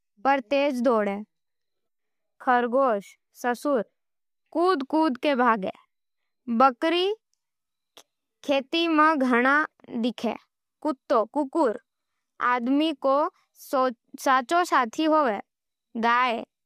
पर तेज दौड़े। खरगोश ससुर कूद-कूद के भागे। बकरी बकरी खेती मं घणा दिखे। कुकुर आदमी को सांची साथी होवे। गया